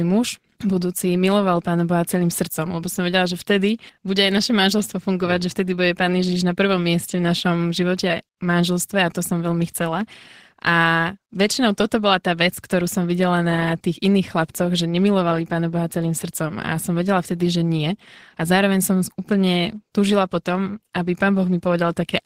muž budúci miloval Pána Boha celým srdcom, lebo som vedela, že vtedy bude aj naše manželstvo fungovať, no. že vtedy bude Pán Ježiš na prvom mieste v našom živote a manželstve a to som veľmi chcela. A väčšinou toto bola tá vec, ktorú som videla na tých iných chlapcoch, že nemilovali Pána Boha celým srdcom a som vedela vtedy, že nie. A zároveň som úplne tužila po tom, aby Pán Boh mi povedal také